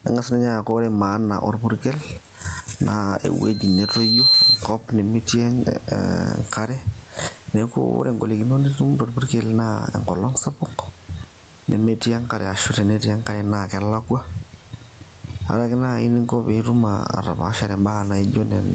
eng'as ninye aaku ore maana orpurkel naa ewueji netoyio enkop nemetii enkare neeku ore ingolikinot natum torpurkel naa enkolong sapuk nemetii enkare ashu tenetii enkare naa kelakua, ore ake naaji eninko piitum atapaashare imbaa naijo nena